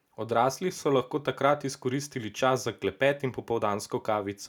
Odrasli so lahko takrat izkoristili čas za klepet in popoldansko kavico.